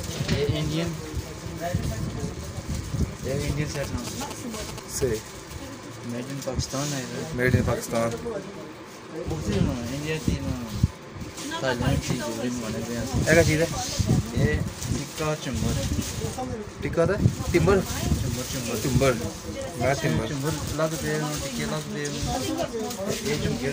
Indian Indian सही made in Pakistan है made in Pakistan India Thailand की बने क्या चीज़ है ये टिक्का चंबर टिक्का था चंबर चंबर चंबर लग टिक्के लग